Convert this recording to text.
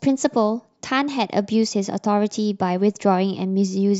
principal Tan had abused his authority by withdrawing and misusing